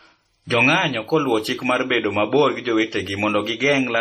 Jo ng'anyo koluwo chik mar bedo mabor gi jowetegi mondo gigeng '